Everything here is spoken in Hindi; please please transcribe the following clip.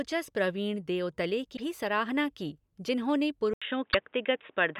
ओजस प्रवीण देओतले की भी सराहना की, जिन्होंने पुरुषों व्यक्तिगत स्पर्धा